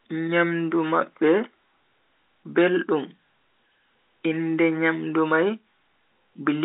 Nyamdu mabbe beldum, inde nyamdu mai